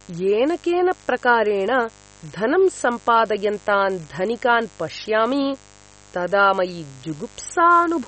येन केन प्रकारेण धनं सम्पादयन्तान् धनिकान् पश्यामि तदा मयि जुगुप्सा